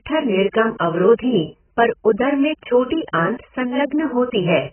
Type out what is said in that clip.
जठर निर्गम अवरोधिनी पर उदर में छोटी आंत संलग्न होती है।